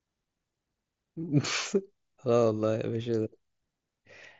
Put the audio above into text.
اه والله يا باشا